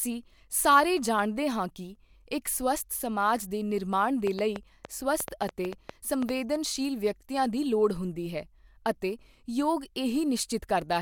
ਅਸੀਂ ਸਾਰੇ ਜਾਣਦੇ ਹਾਂ ਕਿ ਇੱਕ ਸਵਸਥ ਸਮਾਜ ਦੇ ਨਿਰਮਾਣ ਦੇ ਲਈ ਸਵਸਥ ਅਤੇ ਸੰਵੇਦਨਸ਼ੀਲ ਵਿਅਕਤੀਆਂ ਦੀ ਲੋੜ ਹੁੰਦੀ ਹੈ ਅਤੇ ਯੋਗ ਇਹੀ ਨਿਸ਼ਚਿਤ ਕਰਦਾ